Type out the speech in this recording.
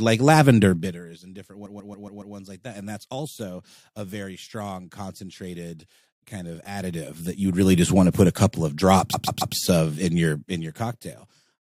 like lavender bitters and different ones like that. And that's also a very strong concentrated kind of additive that you'd really just want to put a couple of drops of in your in your cocktail.